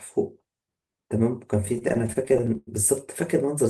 فوق تمام وكان في انا فاكر بالظبط فاكر منظر